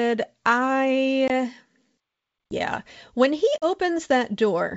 I yeah. When he opens that door